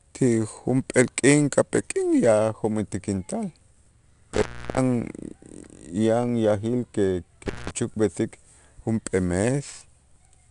ti junp'eel k'in, ka'pee k'in ya jo'mij tikintal, yan yan yajil que que kuchukb'esik junp'ee mes